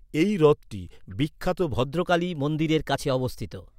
এই হ্রদটি বিখ্যাত ভদ্রকালী মন্দিরের কাছে অবস্থিত।